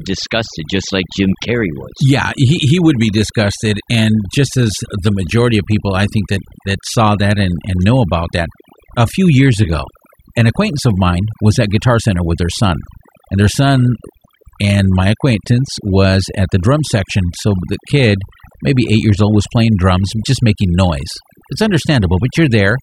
disgusted, just like Jim Carrey was. Yeah, he he would be disgusted, and just as the majority of people, I think that that saw that and and know about that. A few years ago, an acquaintance of mine was at Guitar Center with their son, and their son and my acquaintance was at the drum section. So the kid, maybe eight years old, was playing drums, just making noise. It's understandable, but you're there.